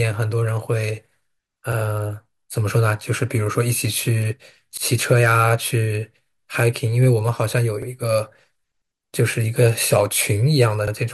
典很多人会，呃，怎么说呢？就是比如说一起去骑车呀，去 hiking，因为我们好像有一个就是一个小群一样的这